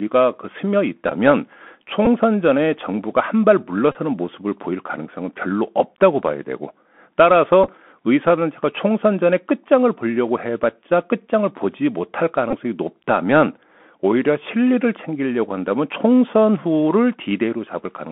논리가 그 스며 있다면 총선 전에 정부가 한 발 물러서는 모습을 보일 가능성은 별로 없다고 봐야 되고 따라서 의사는 제가 총선 전에 끝장을 보려고 해봤자 끝장을 보지 못할 가능성이 높다면 오히려 실리를 챙기려고 한다면 총선 후를 디데이로 잡을